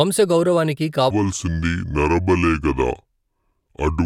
వంశగౌరవానికి కావాల్సింది నరబలేగద.